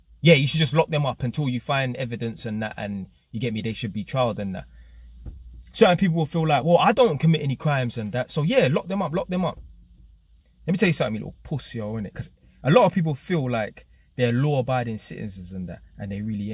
yeah, you should just lock them up until you find evidence and that, and you get me, they should be trialed and that certain people will feel like, well, I don't commit any crimes and that. So yeah, lock them up, lock them up. Let me tell you something, you little pussy, yo, innit? Because a lot of people feel like they're law-abiding citizens and that, and they really